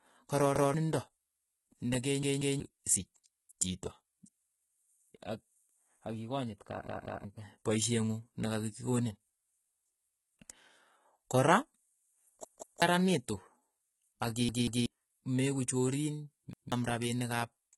Korororinndo nekenyiisich chito, ak ak ikonyit kaa in paisheng'ung ne ka ki koniin, kora kong'ikaranitu akii meeku choriin, me aam rapinik ap